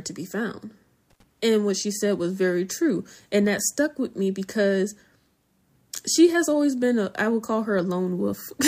to be found. And what she said was very true. And that stuck with me because she has always been a, I would call her a lone wolf.